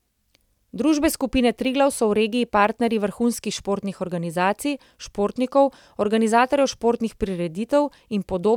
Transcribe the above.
Družbe skupine Triglav so v regiji partnerji vrhunskih športnih organizacij, športnikov, organizatorjev športnih prireditev in podobno,